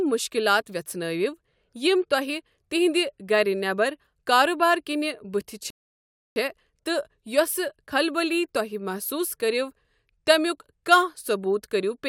مشكلات ویژھنٲوِو یم توہہِ تِہندِ گرٕ نیبر كاربارٕ كِنۍ بٕتھہِ چھ تہٕ یوسِہ خلبلی توہہِ محسوٗس كٕروٕ تمیک كانٛہہ ثبوٗت کٔرو